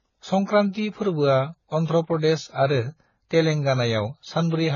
संक्रांति फोरबोआ अन्ध्र प्रदेश आरो तेलेंगानाआव सानब्रैहालागै